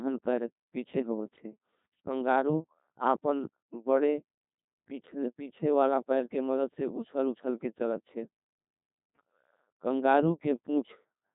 बढहन पेड पीछे होत छे कंगारू आपन बड़े। पीछे वाला पैर के मदद से उचल उचल के चलत छे कंगारू के। पूछ